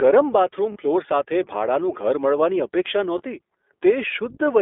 ગરમ bathroom floor સાથે ભાડાનું ઘર મળવાની અપેક્ષા નહોતી તે શુદ્ધ